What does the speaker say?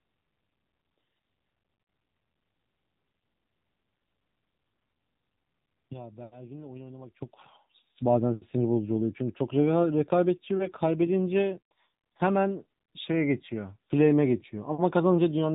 ya Belgin'le oyun oynamak çok bazen sinir bozucu oluyor. Çünkü çok reka- rekabetçi ve kaybedince hemen şeye geçiyor. Flame'e geçiyor. Ama kazanınca dünyanın